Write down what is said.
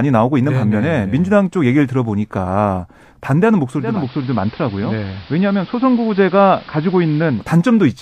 나오고 있는 네네. 반면에 네. 민주당 쪽 얘기를 들어보니까 반대하는 목소리도 많더라고요. 네. 왜냐하면 소선구구제가 가지고 있는 뭐 단점도